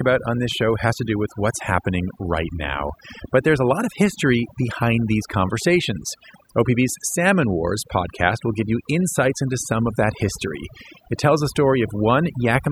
about on this show has to do with what's happening right now. But there's a lot of history behind these conversations. OPB's Salmon Wars podcast will give you insights into some of that history. It tells the story of one Yakama